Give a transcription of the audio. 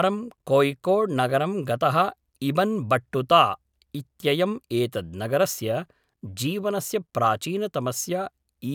कोय़िकोड्नगरं गतः Ibn Battuta इत्ययम् एतद्‌नगरस्य जीवनस्य प्राचीनतमस्य